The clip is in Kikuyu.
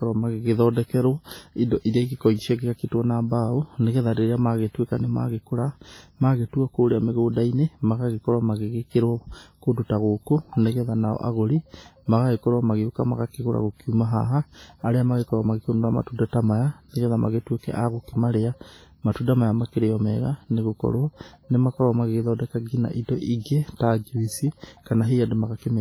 magĩgĩthondekerwo indo iria igĩkoragwo cigĩakĩtwo na mbaũ, nĩgetha rĩrĩa magĩtuĩka nĩmagĩkũra magĩtuo kũrĩa mĩgũnda-inĩ magagĩkorwo magĩgĩkĩrwo kũndũ ta gũkũ, nĩgetha nao agũri magagĩkorwo magĩũka magakĩgũra gũkiuma haha, arĩa magĩkoragwo makĩũnũra matunda ta maya, nĩgetha magĩtuĩke a gũkĩmarĩa. Matunda maya makĩrĩ o mega nĩgũkorwo nĩmakoragwo magĩgĩthondeka nginya indo ingĩ ta njuici, kana hihi andũ magakĩmekĩra